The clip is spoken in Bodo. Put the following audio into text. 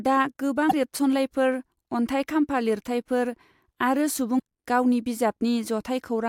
गोबां रेबस'नलाइफोर, अन्थाइ खाम्फा लिरथाइफोर आरो सुबुंफोरा गावनि बिजाबनि जथाइ खौरां